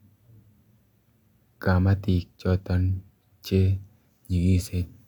kamatik choton che nyigisen